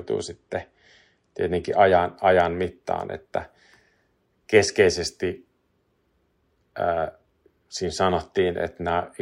sitten tietenkin ajan, ajan mittaan, että keskeisesti ää, äh, siinä sanottiin, että nämä